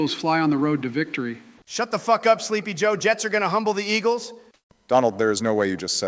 fly on the road to victory. Shut the fuck up, Sleepy Joe. Jets are going to humble the Eagles. Donald, there is no way you just said